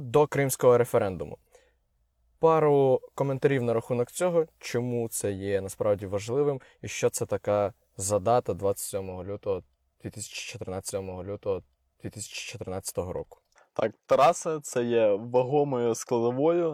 до Кримського референдуму пару коментарів на рахунок цього, чому це є насправді важливим і що це така за дата 27 лютого 2014 року. Так, Тараса це є вагомою складовою